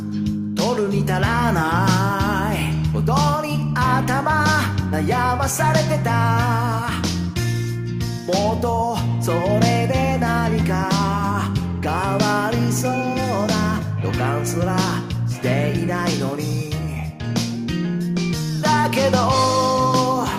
頭悩まされてたもっとそれで何か変わりそうな予感すらしていないのにだけど